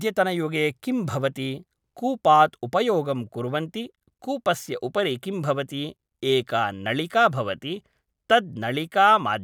अद्यतनयुगे किं भवति कूपात् उपयोगं कुर्वन्ति कूपस्य उपरि किं भवति एका नळिका भवति तद्